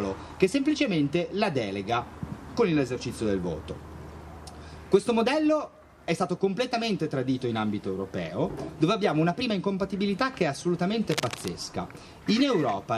che semplicemente la delega con l'esercizio del voto. Questo modello è stato completamente tradito in ambito europeo, dove abbiamo una prima incompatibilità che è assolutamente pazzesca. In Europa